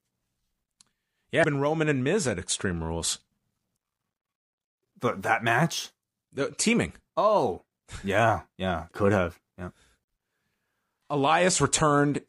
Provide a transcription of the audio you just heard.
Yeah, been Roman and Miz at Extreme Rules. The, that match, the teaming. Oh, yeah, yeah, could have. Yeah. Elias returned